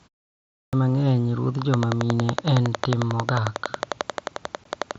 mang�eny, rodho joma mine en tim mogak.